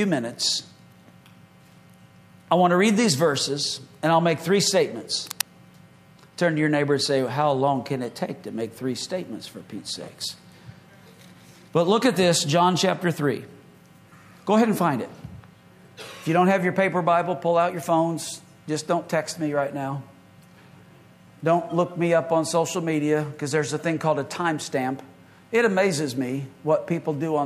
minutes. I want to read these verses, and I'll make three statements. Turn to your neighbor and say, How long can it take to make three statements for Pete's sakes? But look at this, John chapter 3. Go ahead and find it. If you don't have your paper Bible, pull out your phones. Just don't text me right now. Don't look me up on social media because there's a thing called a timestamp. It amazes me what people do on